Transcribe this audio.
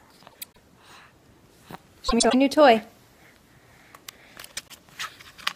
Show him your new toy.